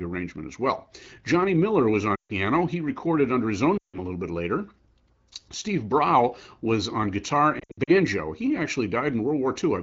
arrangement as well. Johnny Miller was on piano. He recorded under his own a little bit later. Steve Brou was on guitar and banjo. He actually died in World War II. I